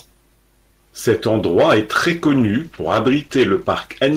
Cet endroit est très connu pour abriter le parc